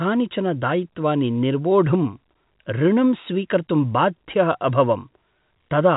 कानिचन दायित्वानि निर्वोढुं ऋणं स्वीकर्तुं बाध्यः अभवम् तदा